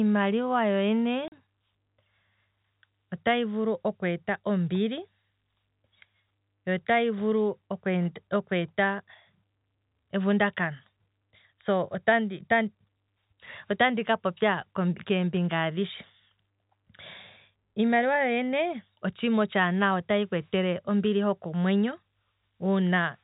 iimaliwa yo yene otayi vulu okweeta ombili, yo otayi vulu okweenda okweeta evundakano, so otandi otandi ka popya keembinga adhishe, iimaliwa yo yene otshiima otshaanawa otayi kweetele ombili hokomwenyo, uuna